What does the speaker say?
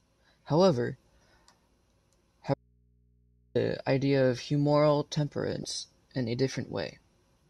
However, the idea of humoral temperaments in a different way.